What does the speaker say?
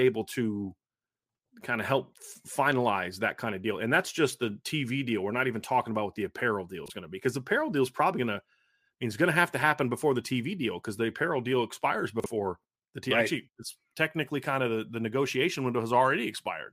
able to kind of help finalize that kind of deal. And that's just the TV deal. We're not even talking about what the apparel deal is going to be because the apparel deal is probably going to it's going to have to happen before the TV deal because the apparel deal expires before the TV. Right. Actually, it's technically kind of the, the negotiation window has already expired.